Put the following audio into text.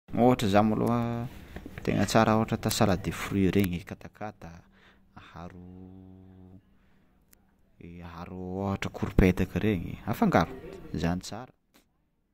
Ohatra zany malôha tegna tsara ôhatra ata salade de fruit regny, katakata aharo i aharo ôhatra koropetaka regny afangaro, zany tsara.